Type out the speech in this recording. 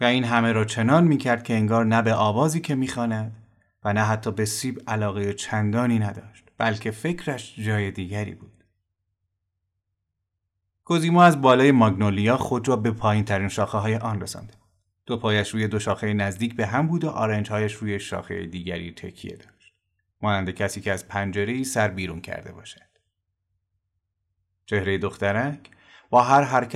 و این همه را چنان می کرد که انگار نه به آوازی که می خاند و نه حتی به سیب علاقه چندانی نداشت بلکه فکرش جای دیگری بود کوزیمو از بالای ماگنولیا خود را به پایین ترین شاخه های آن رساند دو پایش روی دو شاخه نزدیک به هم بود و هایش روی شاخه دیگری تکیه داشت. مانند کسی که از پنجره ای سر بیرون کرده باشد. چهره دخترک با هر حرکت